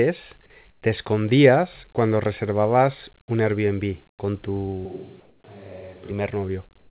antes te escondías cuando reservabas un Airbnb con tu eh, primer novio,